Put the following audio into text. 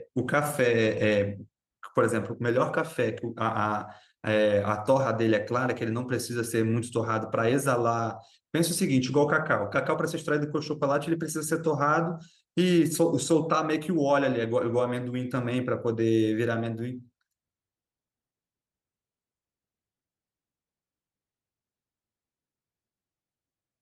o café, é, por exemplo, o melhor café que o- a, a, é, a torra dele é clara, que ele não precisa ser muito torrado para exalar. Pensa o seguinte, igual o cacau. O cacau, para ser extraído com o chocolate, ele precisa ser torrado e sol- soltar meio que o óleo ali, igual, igual amendoim também, para poder virar amendoim.